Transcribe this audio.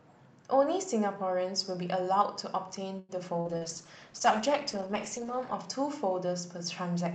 only Singaporeans will be allowed to obtain the folders subject to a maximum of two folders per transaction